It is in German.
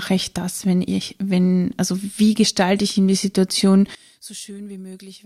ich das, wenn ich, wenn, also wie gestalte ich ihm die Situation so schön wie möglich,